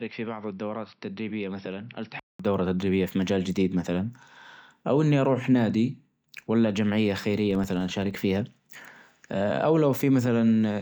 في بعض الدورات التدريبية مثلا التحق الدورة التدريبية في مجال جديد مثلا أو إني أروح نادي ولا جمعية خيرية مثلا أشارك فيها آآ أو لو في مثلا